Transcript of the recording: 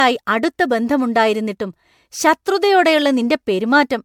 അടുത്ത ബന്ധം ഉണ്ടായിരുന്നിട്ടും ശത്രുതയോടെയുള്ള നിന്‍റെ പെരുമാറ്റം